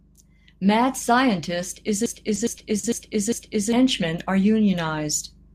"Mad scientist" is a henchmen are unionized.